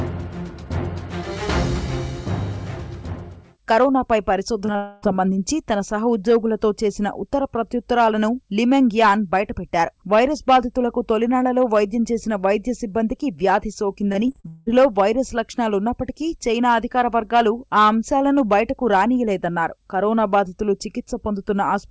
కరోనాపై పరిశోధనలకు సంబంధించి తన సహ ఉద్యోగులతో చేసిన ఉత్తర ప్రత్యుత్తరాలను లిమెంగ్ యాన్ బయటపెట్టారు వైరస్ బాధితులకు తొలినాళ్లలో వైద్యం చేసిన వైద్య సిబ్బందికి వ్యాధి సోకిందని వారిలో వైరస్ లక్షణాలున్నప్పటికీ చైనా అధికార వర్గాలు ఆ అంశాలను బయటకు రానియలేదన్నారు కరోనా బాధితులు చికిత్స పొందుతున్న